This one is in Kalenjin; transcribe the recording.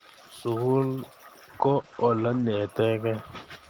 Sukul ko olenietekei